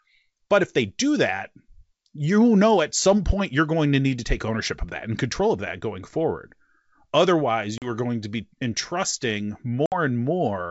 but if they do that you know at some point you're going to need to take ownership of that and control of that going forward Otherwise, are going to be entrusting more and more